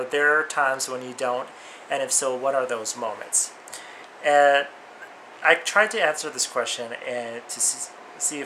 there times when you don't? And if so, what are those moments? And I tried to answer this question and to see if